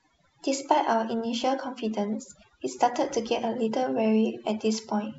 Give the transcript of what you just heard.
despite our initial confidence he started to get a little wary at this point